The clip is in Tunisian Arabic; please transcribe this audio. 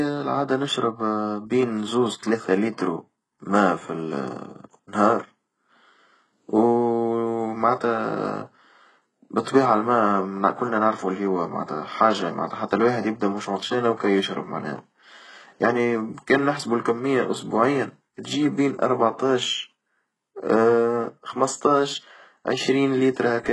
العادة نشرب بين زوج ثلاثة ليترو ماء في النهار ومعنتها بالطبيعة الماء كلنا نعرفو لي هو معنتها حاجة معنتها حتى الواحد يبدأ مش عطشانة وكي يشرب معناها يعني كان نحسبو الكمية أسبوعين تجي بين أربعتاش خمستاش عشرين لترهكيكا